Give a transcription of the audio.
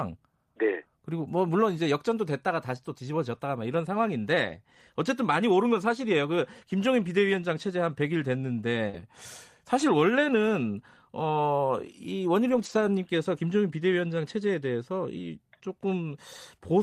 네. 그리고 뭐 물론 이제 역전도 됐다가 다시 또 뒤집어졌다가 막 이런 상황인데 어쨌든 많이 오른 건 사실이에요. 그 김종인 비대위원장 체제 한 100일 됐는데 사실 원래는 어 이 원희룡 지사님께서 김종인 비대위원장 체제에 대해서 이 조금 보수